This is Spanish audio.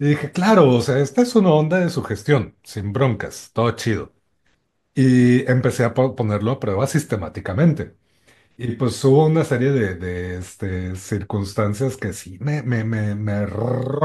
Y dije, claro, o sea, esta es una onda de sugestión, sin broncas, todo chido. Y empecé a po- ponerlo a prueba sistemáticamente. Y pues hubo una serie de, de, este, circunstancias que sí me, me, me, me rompen